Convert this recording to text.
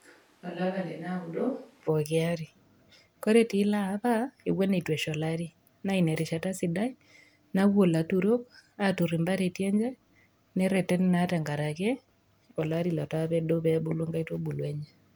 Olapa le naudo pooki ari. Kore te ilo apa naa ina erishata sidai napuo ilaturok aatur impareti enye nereten naa enkarake olari letaa pedou pee ebulu inkaitubulu enye.